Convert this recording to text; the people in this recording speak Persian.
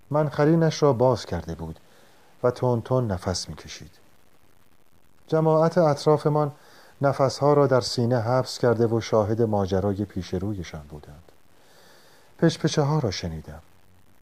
منخرینش را باز کرده بود و تون تون نفس میکشید جماعت اطرافمان نفسها را در سینه حبس کرده و شاهد ماجرای پیش رویشان بودند پشپشه ها را شنیدم